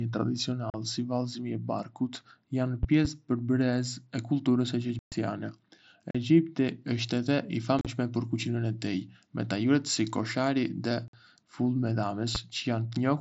tradicional, si vallëzimi i barkut, janë pjesë përbërëse e kulturës egjiptiane. Egjipti është edhé i famshëm për kuzhinën e tij, me tajuret si koshari dhe ful medames çë janë të